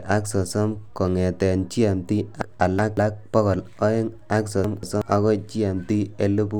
ak sosom kongeten g.m.t ak alak bogol oeng' ak sosom agoi g.m.t eliput